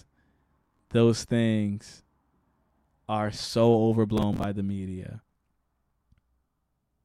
those things are so overblown by the media.